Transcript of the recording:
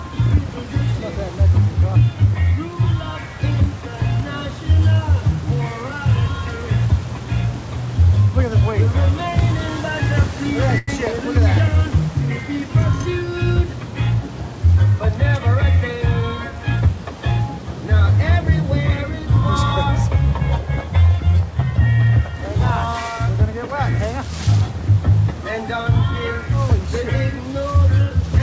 down.